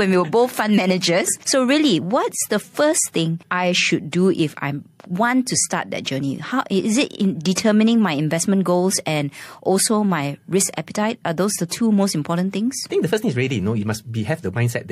when we were both fund managers. So really, what's the first thing I should do if I want to start that journey? How is it in determining my investment goals and also my risk appetite? Are those the two most important things? I think the first thing is really, you know, you must be have the mindset